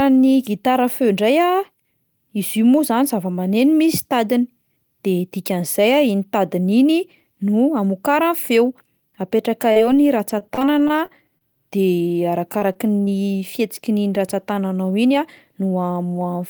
gitara feo indray a, izy io moa zany zava-maneno misy tadiny de dikan'izay a iny tadiny iny no amokarany feo, apetraka eo ny rantsan-tanana de arakaraky ny fihetsikin'iny rantsan-tananao iny a no amoahany